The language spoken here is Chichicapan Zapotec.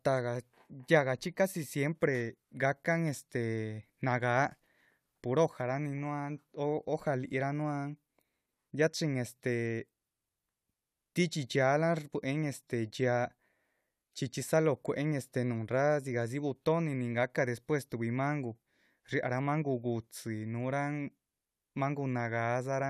batahga dxiahgachxí casi casi sienmpre gahcan este nagáhaa. pur hojara nin núhuhan, ojal yíc núhuan, ya chin este tidxi dxiáalag porque este dxiáa, chxí chxí dzalóho cuéhen núhunrah dzigah dzi butonin nin gahca despues. tuhbi mangu, riáhara mangu gu´dzi, núhuran mangu nagáa,